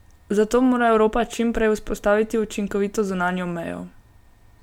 Zato mora Evropa čim prej vzpostaviti učinkovito zunanjo mejo.